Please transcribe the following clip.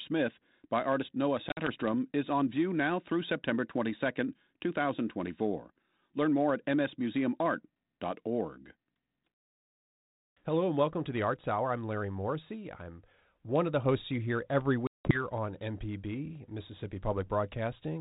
Smith by artist Noah Saterstrom is on view now through September 22, 2024. Learn more at msmuseumart.org. Hello and welcome to the Arts Hour. I'm Larry Morrisey. I'm one of the hosts you hear every week on MPB, Mississippi Public Broadcasting.